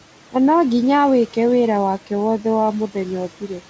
Na no nginya awĩke wĩra wake wothe wa mũthenya ũthire.